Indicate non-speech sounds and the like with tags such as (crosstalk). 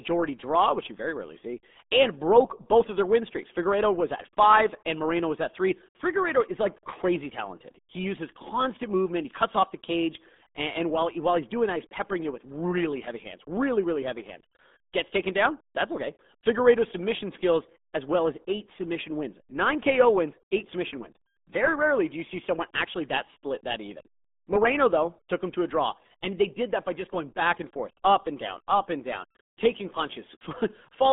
majority draw, which you very rarely see, and broke both of their win streaks. Figueiredo was at five and Moreno was at three. Figueiredo is like crazy talented. He uses constant movement, he cuts off the cage, and, and while, while he's doing that, he's peppering you with really heavy hands, really, really heavy hands. Gets taken down? That's okay. Figueiredo's submission skills, as well as eight submission wins. Nine KO wins, eight submission wins. Very rarely do you see someone actually that split that even. Moreno, though, took him to a draw. And they did that by just going back and forth, up and down, up and down, taking punches, (laughs) following